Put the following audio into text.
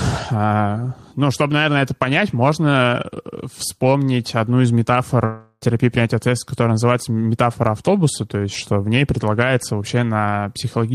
а, ну, чтобы, наверное, это понять, можно э, вспомнить одну из метафор терапии принятия ответственности, которая называется метафора автобуса, то есть что в ней предлагается вообще на психологические